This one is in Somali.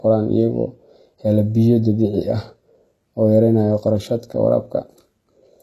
koraan iyagoo hela biyo dabiici ah, taasi oo yareyneysa kharashaadka waraabka.